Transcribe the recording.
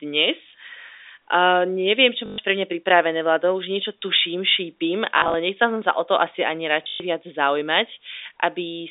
dnes. Uh, neviem, čo máš pre mňa pripravené, Vlado, už niečo tuším, šípim, ale nechcela som sa o to asi ani radšej viac zaujímať, aby